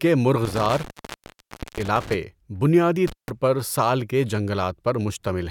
کے مرغزار بنیادی پر سال کے جنگلات پر مشتمل